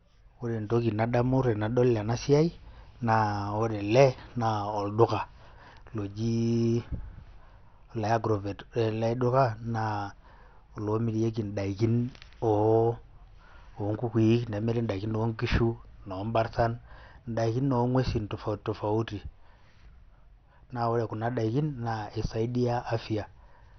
Ore entoki nadamu tenadol ena siai naa ore ele naa olduka loji ole agrovet. Ore ele doku naa oloomorieki indaikin oo oo nkukui, nemiri ndaikin nkishu, nemiri inoombartan, indaikin oo ng'uesin tofauti tofauti. Naa ore kuna daikin naa isaidia afya